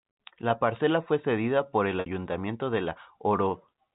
La parcela fue cedida por el Ayuntamiento de La Orotava